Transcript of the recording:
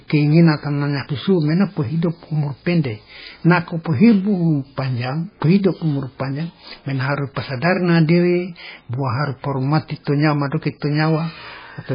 ikeinginan atau nanga nafisu maena po hidup umur pende nako po hibu umur panjang po hidup umur panjang mena harus pa sadari nanga diri bahwa pa hormati to nyawa madoke to nyawa to